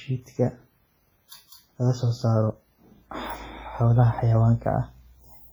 shidka laga sosaaro ah xoolaha hayawanka ah